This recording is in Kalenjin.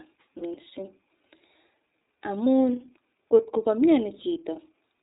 missing amun kotko komioni chito